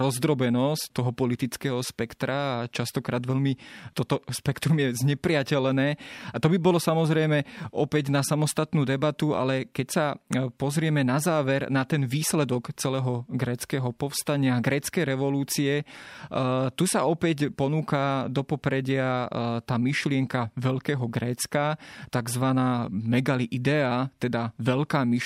rozdrobenosť toho politického spektra a častokrát veľmi toto spektrum je znepriateľené. A to by bolo samozrejme opäť na samostatnú debatu, ale keď sa e, pozrieme na záver, na ten výsledok celého gréckého povstania, gréckej revolúcie, e, tu sa opäť ponúka do popredia e, tá myšlienka Veľkého Grécka, takzvaná megali idea, teda veľká